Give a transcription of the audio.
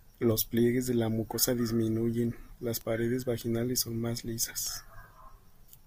Los pliegues de la mucosa disminuyen: las paredes vaginales son más lisas.